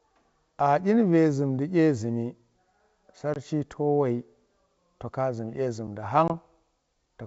a dyin ve zunde dye zummi sarchi to woi toka zum dyezumdi khan to